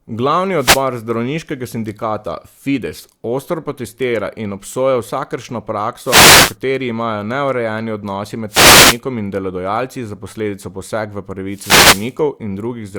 Glavni odbor zdravniškega sindikata Fides ostro protestira in obsoja vsakršno prakso, po kateri imajo neurejeni odnosi med plačnikom in delodajalci za posledico poseg v pravice zdravnikov in drugih